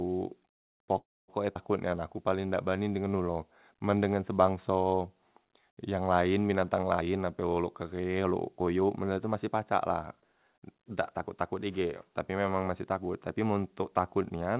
aku pokoke takot nian aku paling dak bani dengan ulo, men dengan sebangso yang laen binatang laen ape olok keghe olok koyok men itu masih pacak la dak takot- takot ige, tapi emang maseh takot, tapi men ntok takot nian